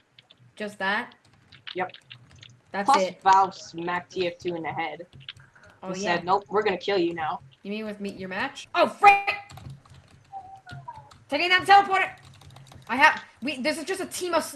Just that? Yep. That's Plus, it. Valve smacked TF2 in the head. Oh, and yeah. said, nope, we're gonna kill you now. You mean with Meet Your Match? Oh, frick! Taking down teleporter! I have- we- this is just a team of-